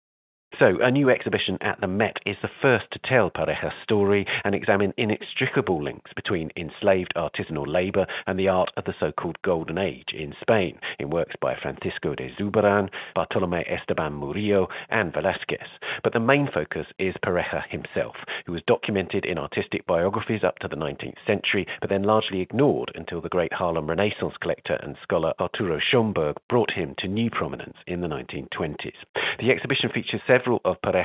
so, a new exhibition at the Met is the first to tell Pareja's story and examine inextricable links between enslaved artisanal labour and the art of the so called Golden Age in Spain, in works by Francisco de Zurbarán, Bartolomé Esteban Murillo, and Velázquez. But the main focus is Pareja himself, who was documented in artistic biographies up to the 19th century, but then largely ignored until the great Harlem Renaissance collector and scholar Arturo Schomburg brought him to new prominence in the 1920s. The exhibition features seven several of Pareja's